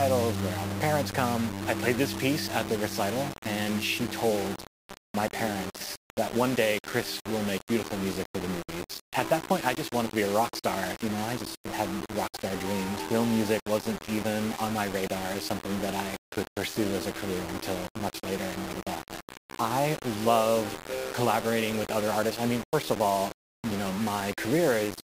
recitals where all the parents come. I played this piece at the recital, and she told my parents that one day Chris will make beautiful music for the movies. At that point, I just wanted to be a rock star. You know, I just had rock star dreams. Film music wasn't even on my radar as something that I could pursue as a career until much later in my development. I love collaborating with other artists. I mean, first of all, you know, my career is